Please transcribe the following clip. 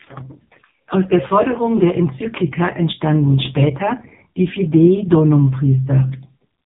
Aus der Forderung der Enzyklika entstanden später die Fidei-Donum-Priester.